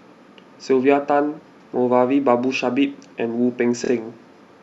Sylvia Tan Moulavi Babu Sahib and Wu Peng Seng